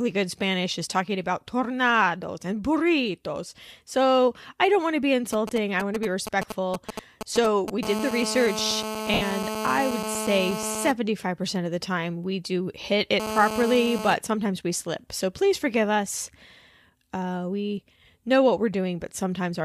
good Spanish is talking about tornados and burritos. So I don't want to be insulting, I want to be respectful. So we did the research, and I would say 75% of the time we do hit it properly, but sometimes we slip. So please forgive us. Uh, we know what we're doing, but sometimes our